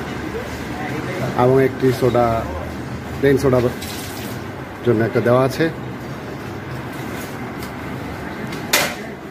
এবং একটি soda plane সোডার জন্য একটা দেওয়া আছে